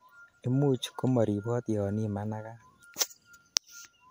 imuch komoribot yon imanagat